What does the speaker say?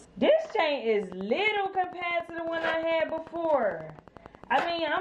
chain is little compared to the one I had before. I mean,